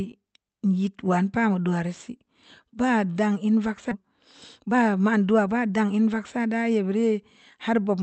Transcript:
nye wu'un pa dua rə sii ba dan ən vaksa bə ma'an dua ba də ln vaksa də yi biri har buk